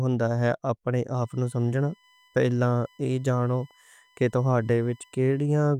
ہوندا ہے اپنے آپ نوں سمجھنا۔ پہلاں ایہہ جانوں کہ توہاڈے وچ کیڑیاں